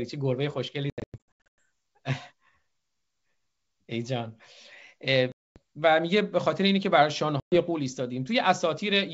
چه گربه خوشگلی داریم ای جان و میگه به خاطر اینه که بر شانهای قول ایستادیم توی اساتیر